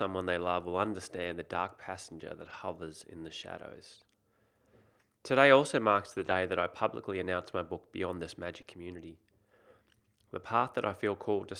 someone they love will understand the dark passenger that hovers in the shadows. Today also marks the day that I publicly announce my book, Beyond This Magic Community. The path that I feel called to